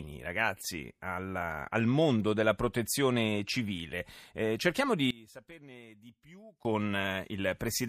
ragazzi alla, al mondo della protezione civile. Eh, cerchiamo di saperne di più con eh, il